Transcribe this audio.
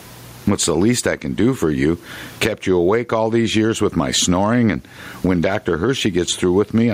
What's the least I can do for you? Kept you awake all these years with my snoring, and when Dr. Hershey gets through with me,